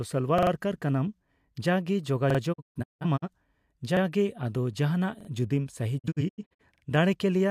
social worker ᱠᱟᱱᱟᱢ ᱡᱟᱜᱮ ᱡᱳᱜᱟᱡᱳᱜ ᱢᱮᱱᱟᱜ ᱛᱟᱢᱟ ᱡᱟᱜᱜᱮ ᱟᱫᱚ ᱡᱟᱸᱦᱟᱱᱟᱜ ᱡᱚᱫᱤᱢ ᱥᱟᱦᱤᱡᱩᱦᱤ ᱫᱟᱲᱮ ᱠᱮᱞᱮᱭᱟ